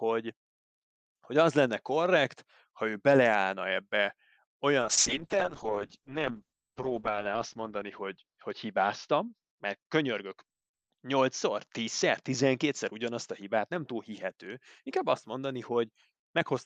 hogy, hogy az lenne korrekt, ha ő beleállna ebbe olyan szinten, hogy nem próbálná azt mondani, hogy, hogy hibáztam, mert könyörgök 8-szor, 10-szer, 12-szer ugyanazt a hibát, nem túl hihető. Inkább azt mondani, hogy meghoztam